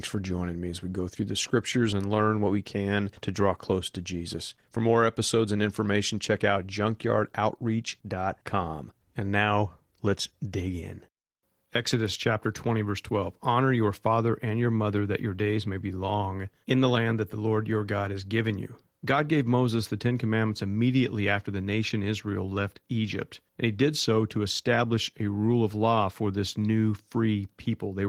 for joining me as we go through the scriptures and learn what we can to draw close to Jesus. For more episodes and information, check out junkyardoutreach.com. And now, let's dig in. Exodus chapter 20, verse 12 Honor your father and your mother that your days may be long in the land that the Lord your God has given you. God gave Moses the Ten Commandments immediately after the nation Israel left Egypt, and he did so to establish a rule of law for this new free people. They